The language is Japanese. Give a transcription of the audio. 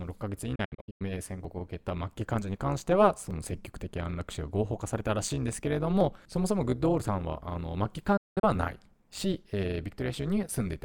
の6ヶ月以内の余命宣告を受けた末期患者に関してはその積極的安楽死が合法化されたらしいんですけれどもそもそもグッドオールさんはあの末期患者ではないし、えー、ビクトリア州に住んでいた